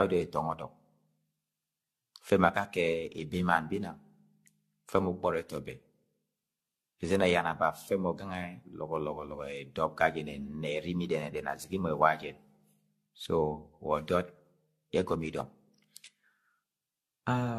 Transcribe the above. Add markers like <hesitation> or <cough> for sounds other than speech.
odo ẹjọngọ ọdọk. Fẹ mọ akake-e ebemann binang, fẹ mọ ukpọri ẹtọ bẹ, ẹzẹn ẹyayana bẹ afẹ mọ gangẹ lọgọlọgọlọgọ e-edọp ga jẹn <hesitation> ẹrimi dẹnẹdẹnẹ azigi mọ ẹwa ajẹn so wa ọdọd yẹ ẹgọmọ idọ <hesitation>